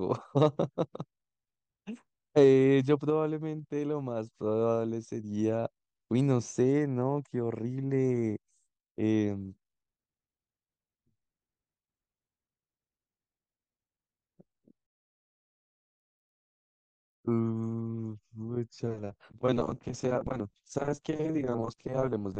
Eh, yo probablemente lo más probable sería, uy, no sé, no, qué horrible. Em, uh, úchala. bueno, que sea, bueno, ¿sabes qué? Digamos que hablemos